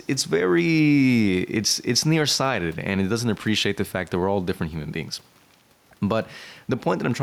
it's very it's it's nearsighted and it doesn't appreciate the fact that we're all different human beings but the point that i'm trying